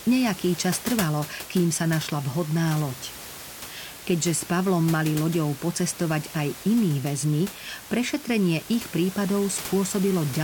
Nejaký čas trvalo, kým sa našla vhodná loď. Keďže s Pavlom mali loďou pocestovať aj iní väzni, prešetrenie ich prípadov spôsobilo